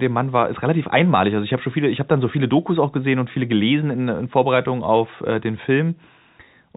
dem Mann war ist relativ einmalig. Also ich habe schon viele, ich habe dann so viele Dokus auch gesehen und viele gelesen in, in Vorbereitung auf äh, den Film.